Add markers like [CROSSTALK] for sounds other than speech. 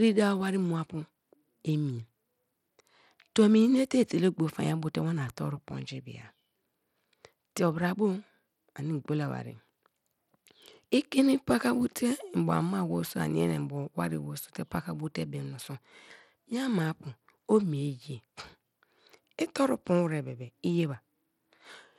diri dawo wari mu apu emi. [HESITATION] tomi i nate etela gbo fanya bote. Wana toru poonji bia, tobara bo ani en gbola bare-a. I keni pakabote mbo ama weriso te ania nia mbo wari weriso te weriso te beem menso menmapu o mie ye, i toru poon wa bebe i ye ba